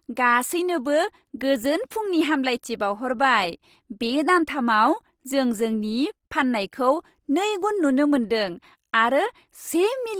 गासैनोबो गोजोन फुंनि हामब्लायथि बावहरबाय। बे दानथामाव जों जोंनि फाननायखौ नैगुन नुनो मोनदों आरो से